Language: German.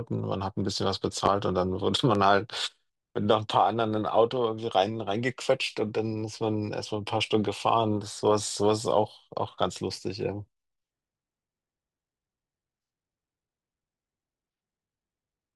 Man hat ein bisschen was bezahlt und dann wurde man halt mit noch ein paar anderen in ein Auto irgendwie rein, reingequetscht und dann ist man erstmal ein paar Stunden gefahren. Das, sowas, sowas ist auch, auch ganz lustig, ja.